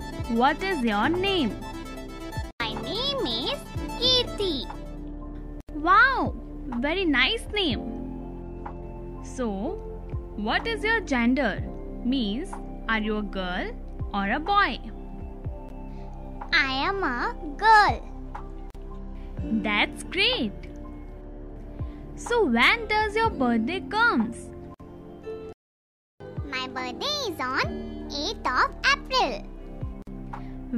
What is your name? My name is Kirti. Wow, very nice name. So, what is your gender? Means, are you a girl or a boy? I am a girl. That's great. So when does your birthday comes? My birthday is on 8th of April.